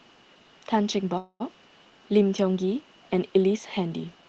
Tan Cheng Bock Lim Tiong Ghee and Ellice Handy